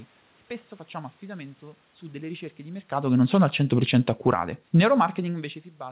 Spesso facciamo affidamento su delle ricerche di mercato che non sono al 100% accurate. neuromarketing invece si